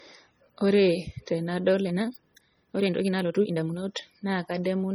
Ore tenadol ena naa ore entoki nalotu indamunot naa kadamu